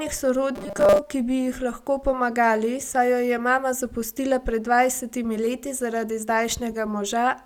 sorodnikov, ki bi jih lahko pomagali, saj jo je mama zapustila pred dvajsetimi leti zaradi zdajšnjega moža,